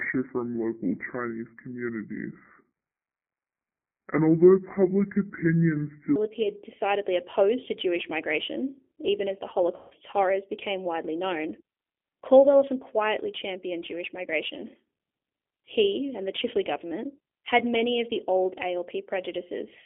from local Chinese communities. And although public opinion still appeared decidedly opposed to Jewish migration, even as the Holocaust's horrors became widely known, Calwell often quietly championed Jewish migration. He and the Chifley government had many of the old ALP prejudices